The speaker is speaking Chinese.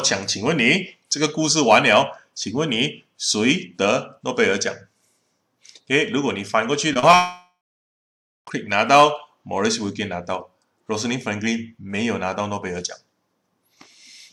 想请问你这个故事完了，请问你谁得诺贝尔奖？OK，如果你翻过去的话，Crick 拿到，Morris w i g k i n 拿到，Rosalind Franklin 没有拿到诺贝尔奖。